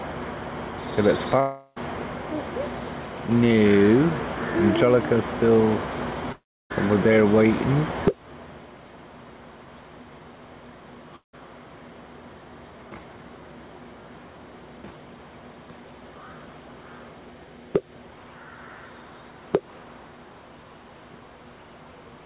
If it spawns, new Angelica's still over there waiting.